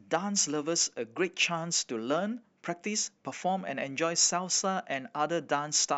dance lovers a great chance to learn practice perform and enjoy Salsa and other dance